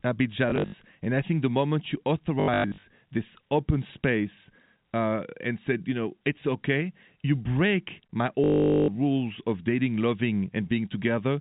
i'd be jealous and i think the moment you authorize this open space uh, and said, you know, it's okay. You break my old rules of dating, loving, and being together,